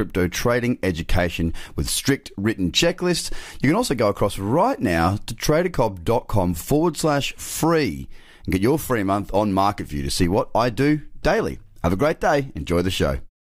crypto trading education with strict written checklists. You can also go across right now to TraderCobb.com forward slash free and get your free month on MarketView to see what I do daily. Have a great day. Enjoy the show.